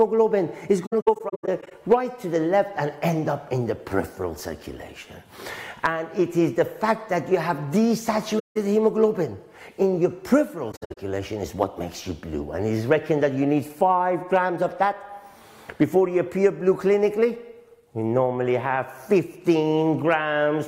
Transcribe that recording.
hemoglobin is going to go from the right to the left and end up in the peripheral circulation. And it is the fact that you have desaturated hemoglobin in your peripheral circulation is what makes you blue. And it is reckoned that you need five grams of that before you appear blue clinically, you normally have 15 grams